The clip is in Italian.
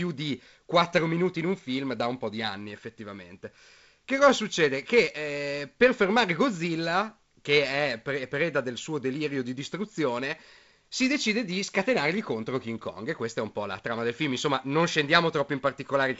più di 4 minuti in un film da un po' di anni, effettivamente. Che cosa succede? Che eh, per fermare Godzilla, che è pre- preda del suo delirio di distruzione, si decide di scatenarli contro King Kong e questa è un po' la trama del film. Insomma, non scendiamo troppo in particolari che